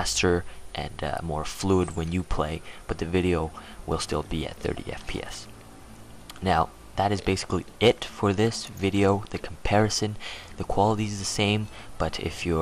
faster and uh, more fluid when you play but the video will still be at 30 FPS now that is basically it for this video the comparison the quality is the same but if you're